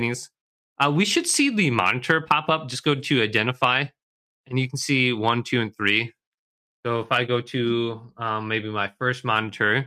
settings, uh, we should see the monitor pop up. Just go to identify and you can see one, two, and three. So if I go to um, maybe my first monitor